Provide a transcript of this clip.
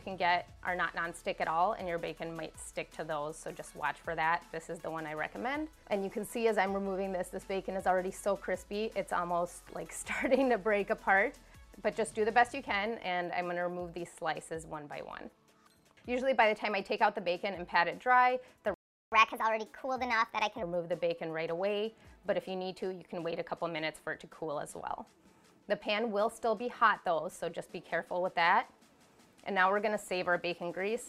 can get are not nonstick at all and your bacon might stick to those, so just watch for that. This is the one I recommend. And you can see as I'm removing this, this bacon is already so crispy, it's almost like starting to break apart. But just do the best you can and I'm gonna remove these slices one by one. Usually by the time I take out the bacon and pat it dry, the rack has already cooled enough that I can remove the bacon right away, but if you need to, you can wait a couple minutes for it to cool as well. The pan will still be hot though, so just be careful with that. And now we're gonna save our bacon grease.